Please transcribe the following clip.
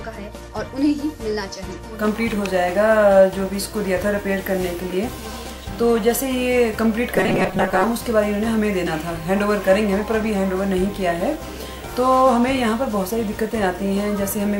का है और उन्हें ही मिलना चाहिए कंप्लीट हो जाएगा जो भी इसको दिया था रिपेयर करने के लिए तो जैसे ये कंप्लीट करेंगे अपना काम उसके बाद इन्होंने हमें देना था हैंड ओवर करेंगे हमें पर अभी हैंड ओवर नहीं किया है तो हमें यहाँ पर बहुत सारी दिक्कतें आती हैं जैसे हमें